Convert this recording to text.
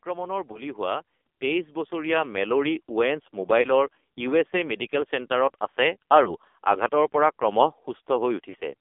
আক্ৰমণৰ বলি হোৱা ২৩ বছৰীয়া মেলোৰী ওৱেন্স মোবাইলৰ ইউ.এছ.এ. মেডিকেল চেণ্টাৰত আছে আৰু আঘাতৰ পৰা ক্ৰমশঃ সুস্থ হৈ উঠিছে।